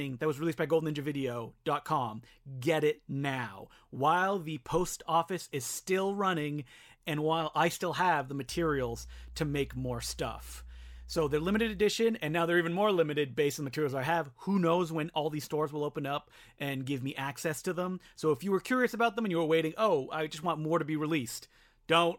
that was released by GoldNinjaVideo.com, get it now while the post office is still running and while I still have the materials to make more stuff. So, they're limited edition, and now they're even more limited based on the materials I have. Who knows when all these stores will open up and give me access to them? So, if you were curious about them and you were waiting, oh, I just want more to be released, don't